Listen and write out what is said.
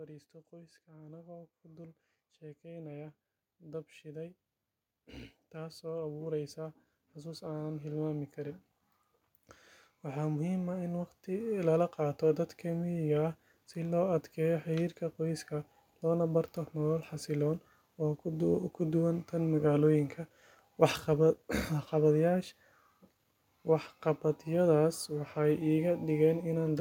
fariisto qoyska anagoo ku dul sheekeynaaya dab shiday, taasoo abuureysa xasuus aanan hilmaami karin. Waxaa muhiim ah in waqti lala qaato dadka miyiga ah si loo adkeeyo xiriirka qoyska, loona barto nolol xasilloon oo ka duwan tan magaalooyinka. Waxqabadyadaas waxay iga dhigaan inaan